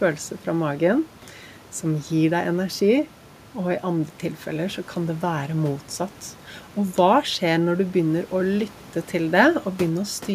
følelse fra magen, som gir deg energi, og i andre tilfeller så kan det være motsatt. Og hva skjer når du begynner å lytte til det, og begynner å